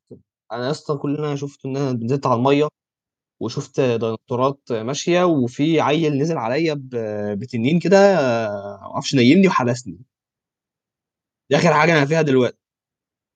انا يا اسطى كل اللي انا شفته ان انا نزلت على الميه وشفت ديناصورات ماشيه وفي عيل نزل عليا ب- بتنين كده آه، ما اعرفش نيمني وحبسني دي اخر حاجه انا فيها دلوقتي